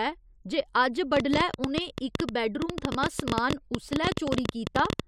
ऐ जे अज्ज बडलै उ'नें इक बैड्डरूम थमां समान उसलै चोरी कीता